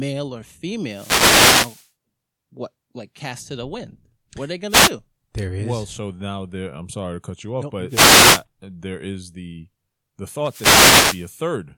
male or female is now what like cast to the wind. What are they gonna do? There is well, so now there. I'm sorry to cut you off, nope, but uh, I, there is the the thought that there should be a third